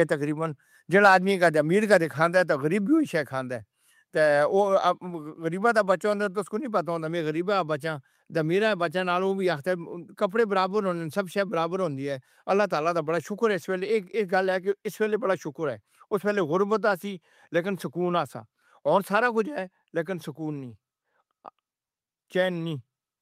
اے توریبًا۔ جیڑا امیر کج کھاندہ اے، تے غریب وی او ہی شے کھاندا ہن۔ تے او اب غریبا دا بچہ ہوندا اے تے اسکو نی پتہ ہوندہ اے کے میں غریبا آ بچہ آں۔ تے امیراں تے بچے نال او وی آخدا اے کے کپڑے برابر ہون۔ سب شے برابر ہوندی اے۔ اللہ تعالیٰ دہ بڑا شکر اے کے اس ویلے اس ویلے بڑا شکر اے۔ اس ویلے غربت آ سی لیکن سکون آسا۔ اور سارا کج اے لیکن سکون نی، چین نی!